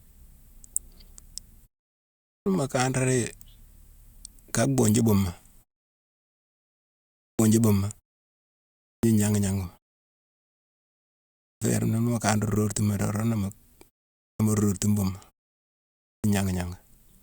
ni mu kanra rii, ka bhuuju buumma, mu buuju buumma, ngningagningama. fé yéér ni mu kanrari, nrootima dorong, runa mu-runa mu rootine buumma ngningagningama.